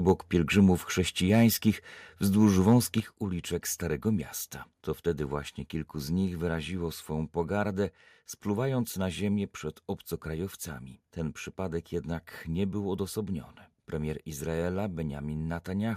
obok pielgrzymów chrześcijańskich wzdłuż wąskich uliczek Starego Miasta. To wtedy właśnie kilku z nich wyraziło swą pogardę, spluwając na ziemię przed obcokrajowcami. Ten przypadek jednak nie był odosobniony. Premier Izraela Benjamin Netanyahu